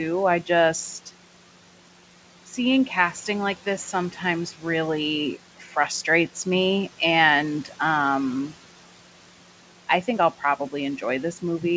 too. I just seeing casting like this sometimes really frustrates me and um I think I'll probably enjoy this movie.